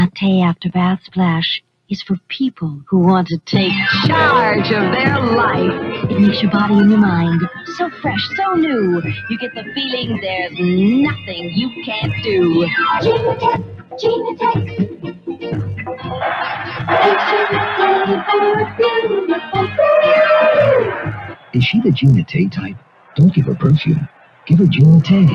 Nate after bath splash is for people who want to take charge of their life. It makes your body and your mind so fresh, so new. You get the feeling there's nothing you can't do. Jean Nate, Jean Nate. Is she the Jean Nate type? Don't give her perfume. Give her Jean Nate.